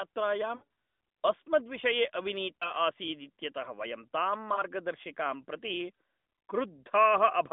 यात्रायाम् अस्मद्विषये अविनीता आसीदित्यतः वयं तां मार्गदर्शिकां प्रति क्रुद्धाः